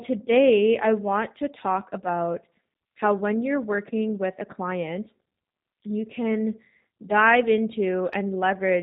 today I want to talk about how when you're working with a client, you can dive into and leverage